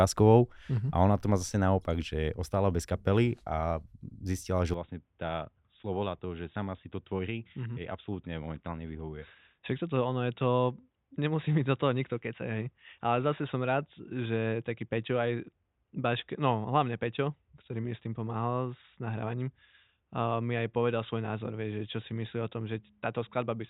Kváskovou uh-huh. a ona to má zase naopak, že ostala bez kapely a zistila, že vlastne tá sloboda toho, že sama si to tvorí, uh-huh. jej absolútne momentálne vyhovuje. Však toto ono je to, nemusí mi do toho nikto kecať, hej. Ale zase som rád, že taký Peťo aj Baške, no hlavne Peťo, ktorý mi s tým pomáhal s nahrávaním, uh, mi aj povedal svoj názor, vie, že čo si myslí o tom, že táto skladba by